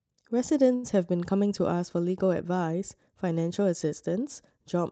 residents have been coming to us for legal advice financial assistance job